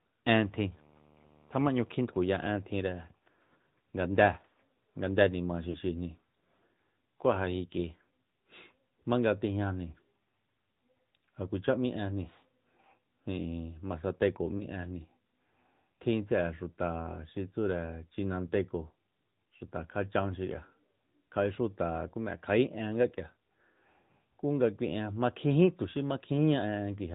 en tjin tjemañu kjin tkuya en tjinre ngande- ngande nima xixijni kú ja k'ui k'ui jmanga tijñani ja kuacha m'í enjni ijin masateco m'í enjni tjin tse'e xuta xi tsúre chinanteco xuta kjachan xi'a kja'e xuta kum'íre kja'e en nga k'ia ku nga kui en makjinjí tuxí makjinjíña en'e kui